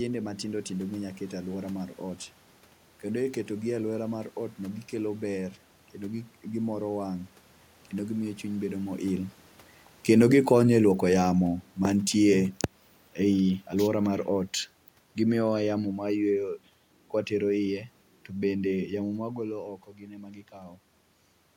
yiende matindo tindo minyalo ket e aluora mar ot kendo ikwto gi e aluora mar otno gikelo ber kendo gimoro wang' kendo gimiyo chuny bedo mo il kendo gikonyo e luoko e yamo mantie ei aluora mar ot gimiyo wa yamo mwa yueyo kwa tero iye to bende yamo mwa golo oko gin ema gikawo,a